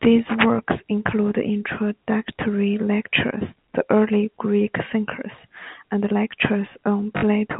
These works include introductory lectures, the early Greek thinkers, and lectures on Plato.